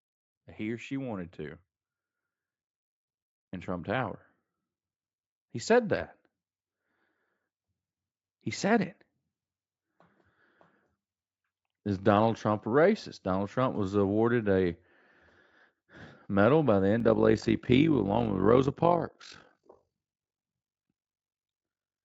that he or she wanted to in Trump Tower. He said that. He said it. Is Donald Trump a racist? Donald Trump was awarded a medal by the NAACP along with Rosa Parks.